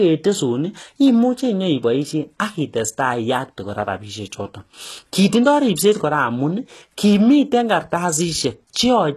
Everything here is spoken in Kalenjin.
missing akimuchii isom